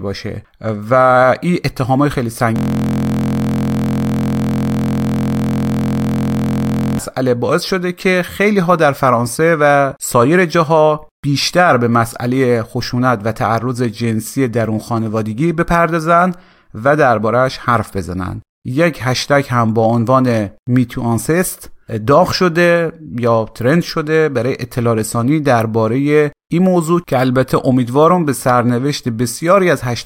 باشه و این های خیلی سنگین مسئله باعث شده که خیلی ها در فرانسه و سایر جاها بیشتر به مسئله خشونت و تعرض جنسی درون خانوادگی بپردازند و دربارهش حرف بزنند یک هشتگ هم با عنوان میتو داغ شده یا ترند شده برای اطلاع رسانی درباره این موضوع که البته امیدوارم به سرنوشت بسیاری از هشتگ